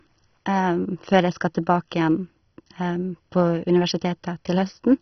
Før jeg skal tilbake igjen på universitetet til høsten.